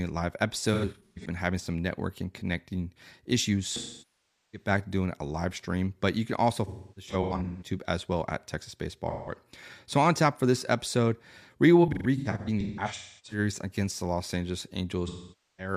live episodes. We've been having some networking connecting issues, so back to doing a live stream. But you can also follow the show on YouTube as well at Texas Baseball So, on tap for this episode, we will be recapping the Astros series against the Los Angeles Angels there